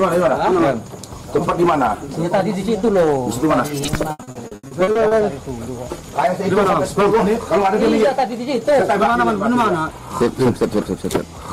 nah, nah. Tempat di mana? Ya tadi di situ loh. Di situ mana? Di mana? Kalau ada iya, tadi di situ. mana mana mana